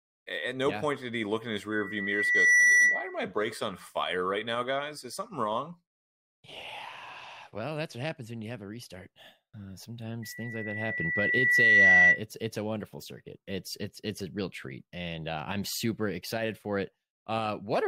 At no yeah. point did he look in his rearview mirrors goes, "Hey, why are my brakes on fire right now, guys? Is something wrong?" Yeah. Well, that's what happens when you have a restart. Uh, sometimes things like that happen, but it's a uh, it's it's a wonderful circuit. It's it's it's a real treat, and uh, I'm super excited for it. Uh, what are